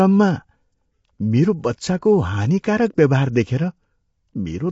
क्रममा मेरो बच्चाको हानिकारक व्यवहार देखेर मेरो